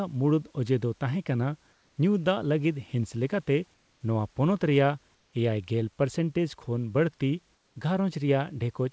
ᱢᱩᱲᱩᱫ ᱚᱡᱮ ᱫᱚ ᱛᱟᱸᱦᱮᱠᱟᱱᱟ ᱧᱩ ᱫᱟᱜᱽ ᱞᱟᱹᱜᱤᱫ ᱦᱤᱸᱥ ᱞᱮᱠᱟᱛᱮ ᱱᱚᱣᱟ ᱯᱚᱱᱚᱛ ᱨᱮᱭᱟᱜ ᱮᱭᱟᱭᱜᱮᱞ ᱯᱟᱨᱥᱮᱱᱴᱮᱡᱽ ᱠᱷᱚᱱ ᱵᱟᱹᱲᱛᱤ ᱜᱷᱟᱨᱚᱸᱡᱽ ᱨᱮᱭᱟᱜ ᱰᱷᱮᱠᱚᱡ